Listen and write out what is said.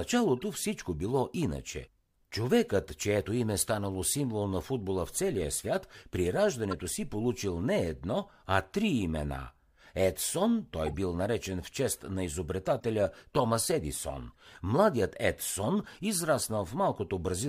началото всичко било иначе. Човекът, чието име е станало символ на футбола в целия свят, при раждането си получил не едно, а три имена. Едсон, той бил наречен в чест на изобретателя Томас Едисон. Младият Едсон израснал в малкото бразилско